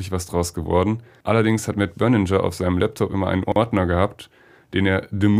was draus geworden. Allerdings hat Matt Berninger auf seinem Laptop immer einen Ordner gehabt, den er The